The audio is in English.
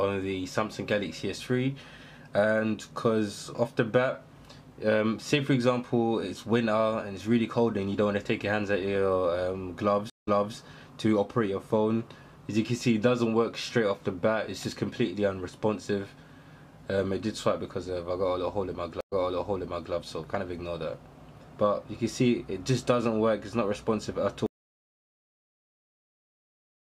on the Samsung Galaxy S3 and because off the bat um, say for example it's winter and it's really cold and you don't want to take your hands out your um, gloves to operate your phone as you can see it doesn't work straight off the bat it's just completely unresponsive um, it did swipe because of, I got a little hole in my glove so kind of ignore that but you can see it just doesn't work it's not responsive at